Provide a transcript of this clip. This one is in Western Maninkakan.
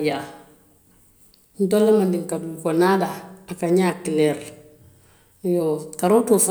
N yaa, ntelu la mandinkaduu i ko naadaa, a ka ñaa kileeri le, iyoo karootoo